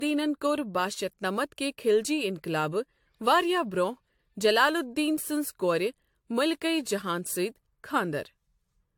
الدینن كو٘ر بہہ شتھ نمتھ کہ خلجی انقلابہٕ واریاہ برونٛہہ جلال الدین سنٛز کورِ مٔلکہ جہاں سۭتۍ خانٛدر۔